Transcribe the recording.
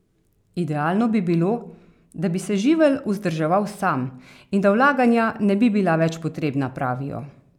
Idealno bi bilo, da bi se živelj vzdrževal sam in da vlaganja ne bi bila več potrebna, pravijo.